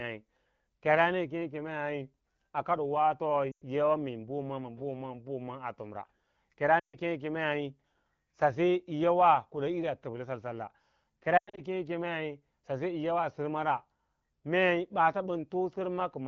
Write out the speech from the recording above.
mei kerane yi kěě yikemei kadoo waatoiydyawa mee a tom sa, kerama yikeẽ yo kemei sase yi yawa kuɗa ꞌira a təblə sal sak kerasne yi keẽ yi kuneí sase yiyawa sər ma ra mei baats bən too sərma kəma